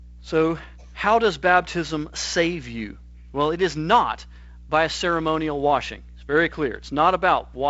So, how does baptism save you? Well, it is not by a ceremonial washing. It's very clear. It's not about